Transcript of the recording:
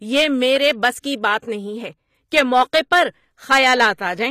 یہ میرے بس کی بات نہیں ہے کہ موقع پر خیالات آ جائیں۔